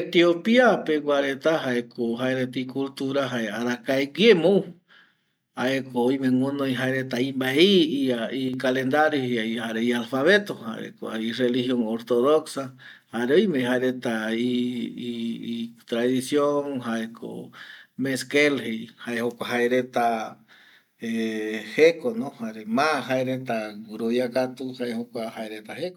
Etipia pegua reta jaeko jaereta icultura jae arakae guiema ou jaeko jaereta oime guɨnoi imbaei ikalendario jare ialfabeto jare ireligion ortoxa jare oime jaereta itradiccion jaeko meskel jei jae jokua jaereta jeko jare ma guɨrovia katu jae reta jeko